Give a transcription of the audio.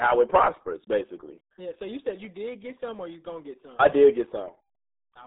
how it prospers basically. Yeah, so you said you did get some or you going to get some? I did get some. Oh,